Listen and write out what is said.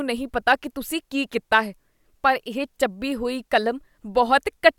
ਨਹੀਂ ਪਤਾ ਕੀ ਤੁਸੀਂ ਕੀ ਕੀਤਾ ਹੈ ਪਰ ਇਹ ਚੱਬੀ ਹੋਈ ਕਲਮ ਬਹੁਤ